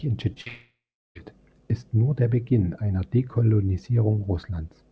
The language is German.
in Tschetschenien abspielt, ist nur der Beginn einer Dekolonisierung Russlands.